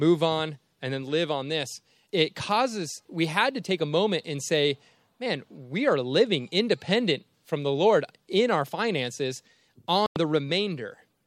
move on, and then live on this. It causes, we had to take a moment and say, man, we are living independent from the Lord in our finances on the remainder.